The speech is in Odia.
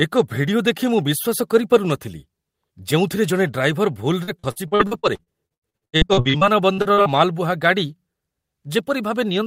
ଏକ ଭିଡିଓ ଦେଖି ମୁଁ ବିଶ୍ୱାସ କରିପାରୁନଥିଲି, ଯେଉଁଥିରେ ଜଣେ ଡ୍ରାଇଭର ଭୁଲ୍‌ରେ ଖସି ପଡ଼ିବା ପରେ ଏକ ବିମାନବନ୍ଦରର ମାଲବୁହା ଗାଡ଼ି ଯେପରି ଭାବେ